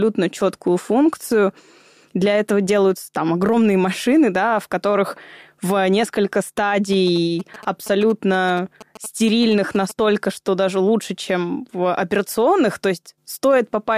абсолютно четкую функцию. Для этого делаются там огромные машины, да, в которых в несколько стадий абсолютно стерильных настолько, что даже лучше, чем в операционных. То есть стоит попасть